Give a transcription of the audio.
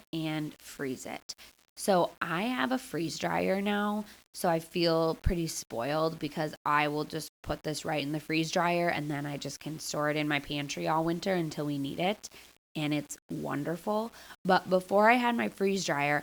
and freeze it. So, I have a freeze dryer now, so I feel pretty spoiled because I will just put this right in the freeze dryer and then I just can store it in my pantry all winter until we need it and it's wonderful. But before I had my freeze dryer,